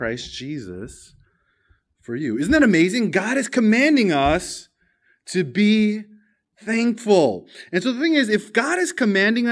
Christ Jesus for you. Isn't that amazing? God is commanding us to be thankful. And so the thing is, if God is commanding